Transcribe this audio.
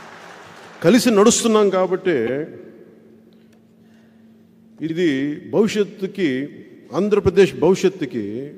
కలిసి నడుస్తున్నాం కాబట్టి ఇది భవిష్యత్తుకి ఆంధ్రప్రదేశ్ భవిష్యత్తుకి